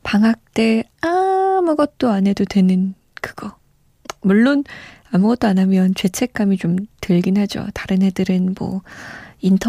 방학 때 아무것도 안 해도 되는 그거. 물론 아무것도 안 하면 죄책감이 좀 들긴 하죠. 다른 애들은 뭐